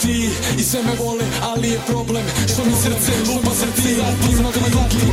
ti I sve me vole ali je problem Što mi srce lupa za ti Za tim nogama dugim